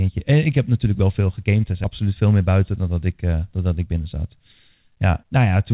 En ik heb natuurlijk wel veel gegamed en zo, absoluut veel meer buiten dan dat ik, uh, dan dat ik binnen zat. Ja, nou ja, toen